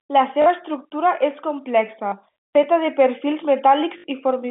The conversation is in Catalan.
La seva estructura és complexa, feta de perfils metàl·lics i formigó